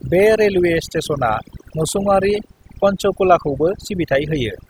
बे रेलवे स्टेशनआ नसुंआरि पंचकूलाखौबो सिबिथाइ होयो।